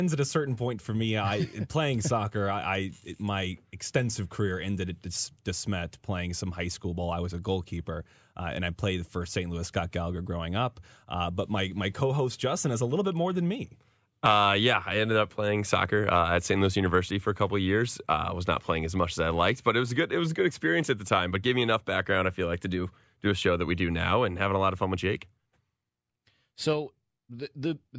ends at a certain point for me. I playing soccer. I, I, my extensive career ended at De Smet playing some high school ball. I was a goalkeeper, uh, and I played for St. Louis Scott Gallagher growing up. Uh, but my my co-host Justin is a little bit more than me. Uh, yeah, I ended up playing soccer uh, at St. Louis University for a couple years. Uh, I was not playing as much as I liked, but it was a good it was a good experience at the time. But gave me enough background, I feel like, to do do a show that we do now, and having a lot of fun with Jake. So the the